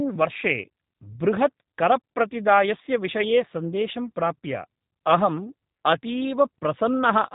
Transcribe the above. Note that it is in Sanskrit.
वर्षे बृहत् करप्रतिदायस्य विषये सन्देशं प्राप्य अहम् अतीव प्रसन्नः